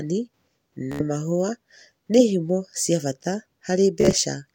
Macani mahũa nĩ ihumo cia bata harĩ mbece